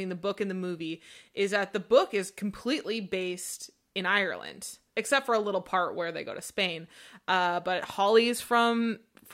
the book and the movie is that the book is completely based in Ireland, except for a little part where they go to Spain. Uh, but Holly's from